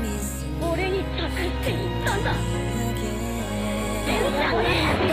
俺に託って言ったんだね